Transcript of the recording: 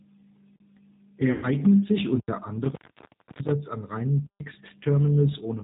Er eignet sich unter anderem Einsatz an reinen Text-Terminals ohne